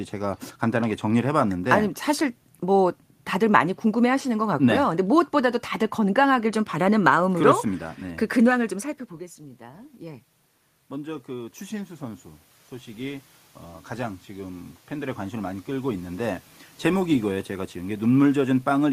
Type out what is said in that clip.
제가 간단하게 정리를 해봤는데 아니 사실 뭐 다들 많이 궁금해하시는 것 같고요. 네. 근데 무엇보다도 다들 건강하길 좀 바라는 마음으로 그렇습니다. 네. 그 근황을 좀 살펴보겠습니다. 예. 먼저 그 추신수 선수 소식이 어, 가장 지금 팬들의 관심을 많이 끌고 있는데 제목이 이거예요. 제가 지은 게 눈물 젖은 빵을